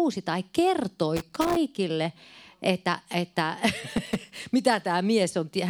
huusi tai kertoi kaikille, että, että mitä tämä mies on,